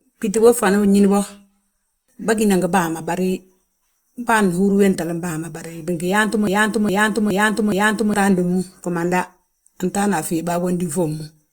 gbíti bóg fana unñi bo, bâgina ngi bàa ma, bari bâna húri welem bàa ma, bari bingi yaanti mo handomu, gimanda, anto hana fii bagondin fommu,